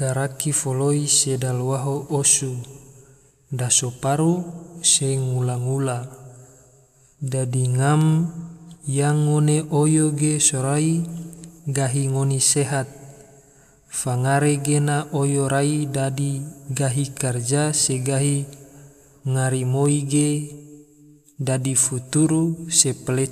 garaki foloi se dalawaho osu, daso paru, se ngula-ngula, dadi ngam yang ngone oyo ge sorai, gahi ngone sehat, fangare gena oyo rai dadi gahi karja se gahi garamoi ge, dadi futuru se paleca